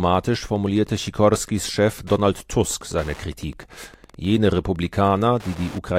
diplomatisch formulierte Sikorskis Chef Donald Tusk seine Kritik. Jene Republikaner, die die